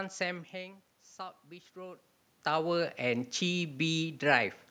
Sam Heng South Beaches Road Tower and Chin Bee Drive